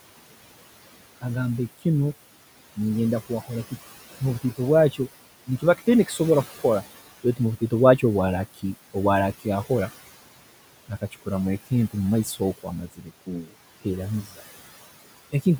agambe kinu ninyenda kwahura kiti mubutaito bwaakyo. Nikiba kitaine eki kusobola kukora baitu mubutaito bwaakyo obu araakyaahura akakikoramu ekintu mumaiso oku amazire kukiteeraniza ekintu